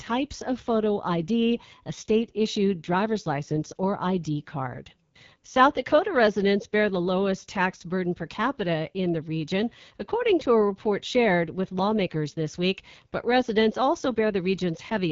types of photo ID, a state state issued driver's license or ID card. South Dakota residents bear the lowest tax burden per capita in the region, according to a report shared with lawmakers this week, but residents also bear the region's heaviest